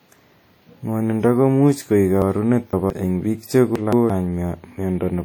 Ng'onindo komuuch koek kabarunet eng biik cheki ko lany'miondo nepo